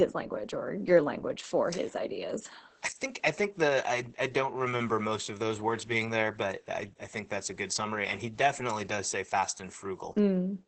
his language or your language for his ideas. I think I think the I I don't remember most of those words being there, but I, I think that's a good summary. And he definitely does say fast and frugal. Mm.